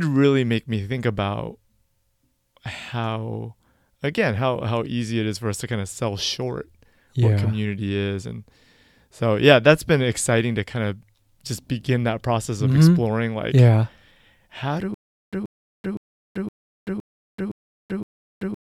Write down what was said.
really make me think about how again how how easy it is for us to kind of sell short yeah. what community is and so yeah that's been exciting to kind of just begin that process of mm-hmm. exploring like yeah how do